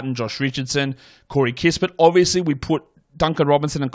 Josh Richardson, Corey Kispert. Obviously, we put Duncan Robinson and